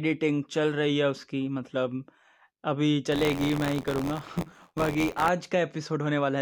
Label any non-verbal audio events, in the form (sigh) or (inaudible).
editing चल रही है उसकी मतलब अभी चलेगी मैं ही करूँगा (laughs) बाकी आज का एपिसोड होने वाला है